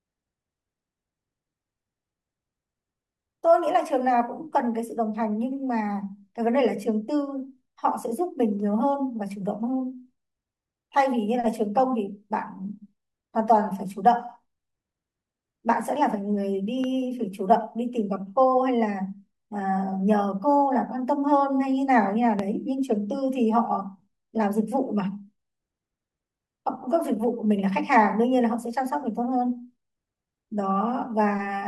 Tôi nghĩ là trường nào cũng cần cái sự đồng hành nhưng mà cái vấn đề là trường tư họ sẽ giúp mình nhiều hơn và chủ động hơn. Thay vì như là trường công thì bạn hoàn toàn phải chủ động, bạn sẽ là phải người đi phải chủ động đi tìm gặp cô hay là à, nhờ cô là quan tâm hơn hay như nào như nào đấy. Nhưng trường tư thì họ làm dịch vụ mà họ cung cấp dịch vụ mình là khách hàng đương nhiên là họ sẽ chăm sóc mình tốt hơn. Đó và